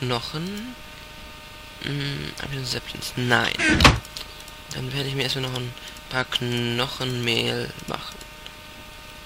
Knochen. Hm, hab ich noch Zeppelins? Nein. Dann werde ich mir erstmal noch ein paar Knochenmehl machen.